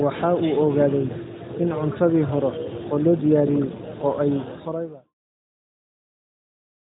Waxa uu ogaaday in cuntadii hore loo diyaariyey oo ay horeba miiska u saaran tahay